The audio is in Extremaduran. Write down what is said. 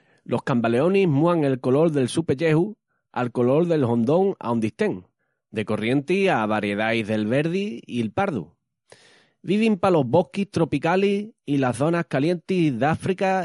los cambaleonis múan el colol del su pelleju al colol del hondón aondi estén, de corrienti a variedais del verdi i'l pardu. Vivin palos bosquis tropicalis i zonas calientis d'África